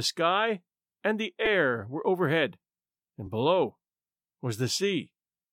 sky and the air, were overhead, and below was the sea.